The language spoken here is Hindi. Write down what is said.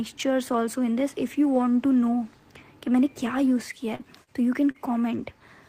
mixtures also in this if you want to know कि मैंने क्या यूज़ किया है तो यू कैन कॉमेंट